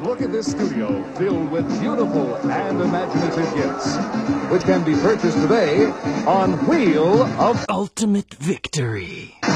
look at this studio filled with beautiful and imaginative gifts, which can be purchased today on Wheel of Ultimate Victory.